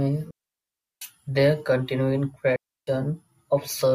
commemorates their continuing tradition of service,